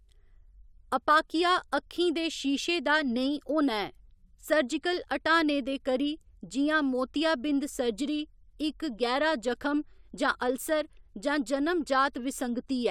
अपाकिया अक्खीं दे शीशे दा नेईं होना ऐ, सर्जिकल ह्‌टाने दे करी, जि'यां मोतियाबिंद सर्जरी, इक्क गैह्‌रा जखम जां अल्सर, जां जनम जात विसंगति